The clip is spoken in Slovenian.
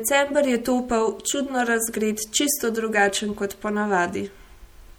December je topel, čudno razgret, čisto drugačen kot po navadi.